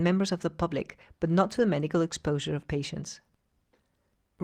members of the public, but not to the medical exposure of patients.